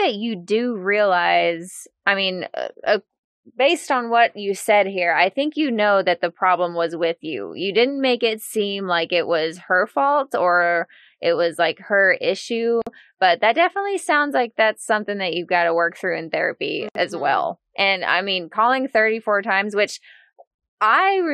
that you do realize i mean uh, uh, based on what you said here i think you know that the problem was with you you didn't make it seem like it was her fault or it was like her issue. But that definitely sounds like that's something that you've got to work through in therapy mm-hmm. as well. And I mean, calling 34 times, which I